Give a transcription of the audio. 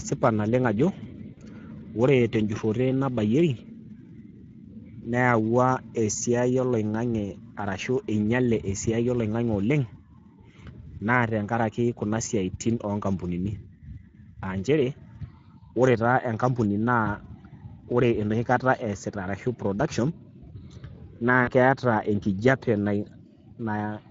kesipa naleng' ajo ore tenjurore nabayieki, neyawua esiai oloing'ang'e arashu einyiale esiai oloing'ang'e oleng' naa tenkaraki kuna siatin onkampunini aanchere ore taa enkampuni naa ore enohikata esita arashu production naa keeta enkijape na